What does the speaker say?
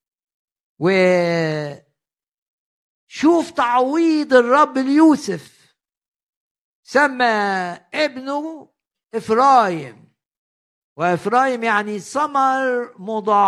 و شوف تعويض الرب ليوسف سمى ابنه افرايم وافرايم يعني ثمر مضاعف